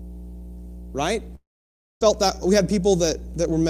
Right? felt that. We had people that, that were med